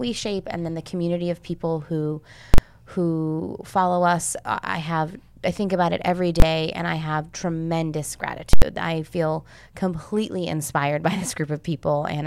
WeShape, and then the community of people who who follow us. I have I think about it every day and I have tremendous gratitude. I feel completely inspired by this group of people and